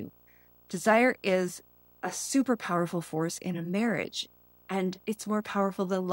Desire is a super powerful force in a mm-hmm. marriage, and it's more powerful than